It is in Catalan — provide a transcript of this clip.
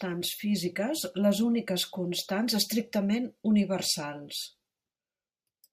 constants físiques les úniques constants estrictament universals.